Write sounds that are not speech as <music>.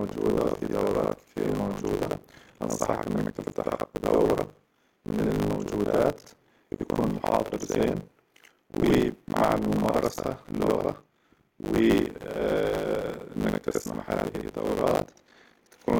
موجودة، وفي دورات كثير موجودة، انصحك إنك تلتحق بدورة من الموجودات يكون محاظر زين، ومع الممارسة للغة، و <hesitation> إنك تسمع هذي الدورات بتكون